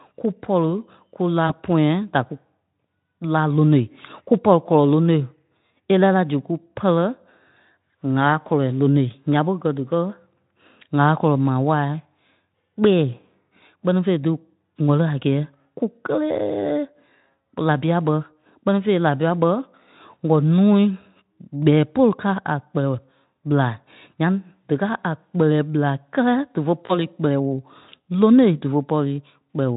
kú pɔri kú láa pɔ̃yâi da kú láa lónoi, é lɛ́ɛ la zu kú pɛ́lɛ ŋ́âla kɔlɔi lónoi. Ǹya ɓé gɛ́ díkɛ ŋ́âla kɔlɔ Maa Waai kpɛ̀ɛ. kpɛ́ni fêi dí ŋ̀wɛ̂li a gɛ́ɛ kú kélee Labia ɓɛ́, kpɛ́ni fêi Labia ɓɛ́, ŋɔ núui gbɛɛ pôlu káa a Kpɛlɛɛ ɓela. nyaŋ́ díkaa a Kpɛlɛɛ ɓela, kɛ́lɛ dífe pɔri Kpɛlɛɛ woo lónoi, dífe pɔri Kpɛlɛɛ